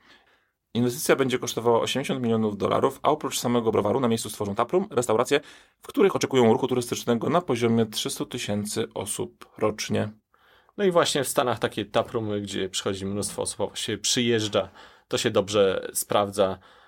Inwestycja będzie kosztowała 80 milionów dolarów, a oprócz samego browaru na miejscu stworzą taprum, restaurację w których oczekują ruchu turystycznego na poziomie 300 tysięcy osób rocznie. No i właśnie w Stanach takie taprumy, gdzie przychodzi mnóstwo osób, się przyjeżdża, to się dobrze sprawdza.